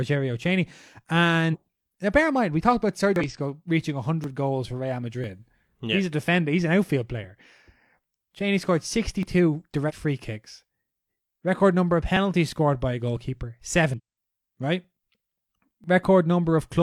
Rogerio Ceni. And now bear in mind, we talked about Sergio weeks ago reaching 100 goals for Real Madrid. Yeah. He's a defender. He's an outfield player. Ceni scored 62 direct free kicks. Record number of penalties scored by a goalkeeper 70. Right? Record number of club